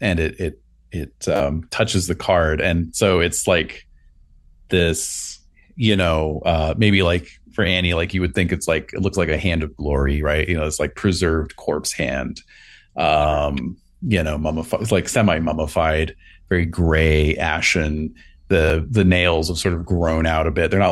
and it it it um, touches the card, and so it's like this, you know, uh, maybe like for Annie, like you would think it's like it looks like a hand of glory, right? You know, it's like preserved corpse hand. Um, you know, mummified, like semi mummified, very gray, ashen. The the nails have sort of grown out a bit. They're not